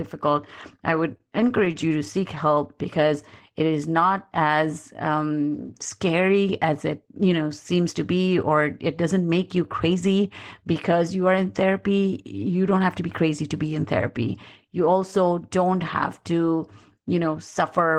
difficult, I would encourage you to seek help because it is not as um, scary as it, you know, seems to be, or it doesn't make you crazy because you are in therapy. You don't have to be crazy to be in therapy. You also don't have to you know, suffer